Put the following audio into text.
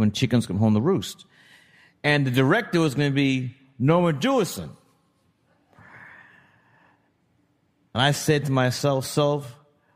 when chickens come home to roost, and the director was going to be Norman Jewison. And I said to myself, "Self,